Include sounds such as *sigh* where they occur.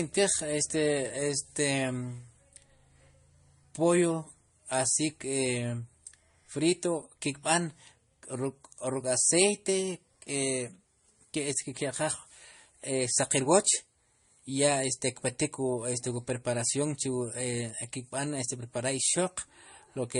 kintij este, este pollo asi e *hesitation* frito kb'an ruk'aceite e este *hesitation* kya'qaj e saq rwooch ya kpetik wu preparación chu wu e *hesitation* wu kb'an preparar ixoq lo ke